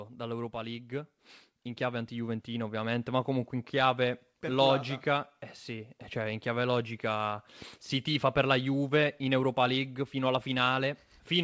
dall'Europa League, in chiave anti-Juventino ovviamente, ma comunque in chiave logica, eh sì, eh, cioè in chiave logica si tifa per la Juve in Europa League fino alla finale, fino